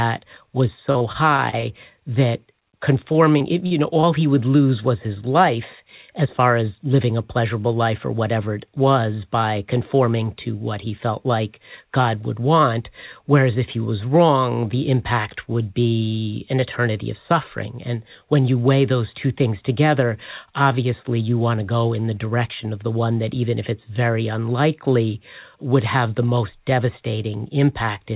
that was so high that conforming it, you know all he would lose was his life as far as living a pleasurable life or whatever it was by conforming to what he felt like god would want whereas if he was wrong the impact would be an eternity of suffering and when you weigh those two things together obviously you want to go in the direction of the one that even if it's very unlikely would have the most devastating impact